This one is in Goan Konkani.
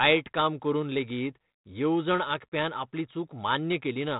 वायट काम करून लेगीत येवजण आंखप्यान आपली चूक मान्य केलीना.